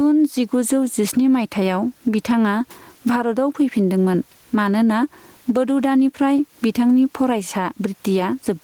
जुन जिगुजौ जिस्नि मायथाइयाव, बिथाङा भारतआव फैफिनदोंमोन मानोना बड़ौदानिफ्राय बिथांनि फरायसा वृत्तिआ